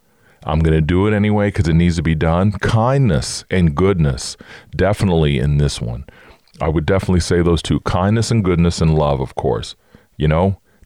I'm going to do it anyway because it needs to be done. Kindness and goodness, definitely in this one. I would definitely say those two kindness and goodness and love, of course. You know,